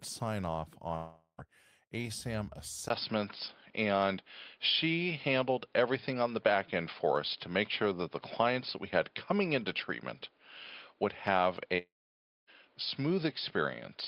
sign off on ASAM assessments, and she handled everything on the back end for us to make sure that the clients that we had coming into treatment would have smooth experience